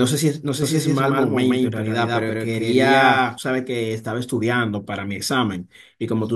sé si es, no sé si es mal momento en realidad, pero quería, sabes que estaba estudiando para mi examen y como tú